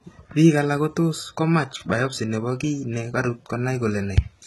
Biik alak kotos komach biopsy nebo kii ne karuut konai kole nee.